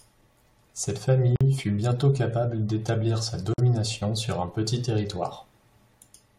Cette famille fut bientôt capable d'établir sa domination sur un petit territoire.